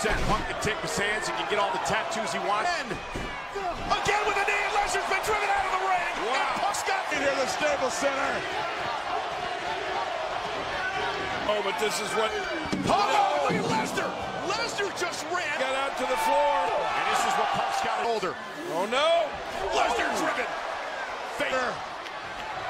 said Punk can take the sands and can get all the tattoos he wants. And again with a knee, and Lesnar's been driven out of the ring. Wow. And Punk's got in here the stable center. Oh, but this is what... Oh, no, look at Lesnar! Lesnar just ran! Got out to the floor. And this is what Punk's got older. Oh, no! Lesnar driven! Faker.